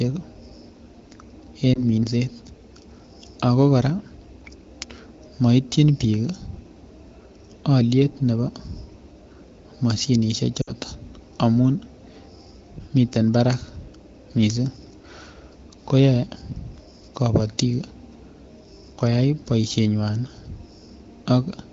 en minset ako kora moityin bik alyet nebo mashinisiek choton amun miten barak mising ko yoe kabatik koyai boisienywan ak